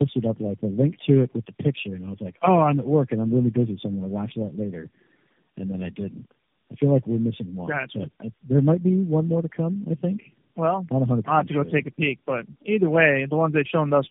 posted up like the link to it with the picture, and I was like, oh, I'm at work and I'm really busy, so I'm going to watch that later, and then I didn't. I feel like we're missing one, gotcha. but I, there might be one more to come. I think. Well, not 100. I'll have to go take though. a peek, but either way, the ones they've shown thus